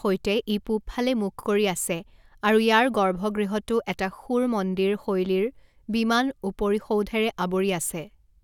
সৈতে ই পূৱফালে মুখ কৰি আছে আৰু ইয়াৰ গৰ্ভগৃহটো এটা সুৰ মন্দিৰ শৈলীৰ বিমান উপৰিসৌধেৰে আৱৰি আছে।